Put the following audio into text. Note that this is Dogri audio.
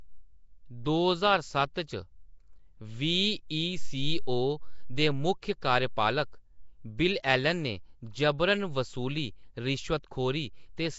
दो ज्हार सत्त च, वी.ई.सी.ओ. दे मुक्ख कार्यपालक बिल एलन ने जबरन बसूली, रिश्वतखोरी ते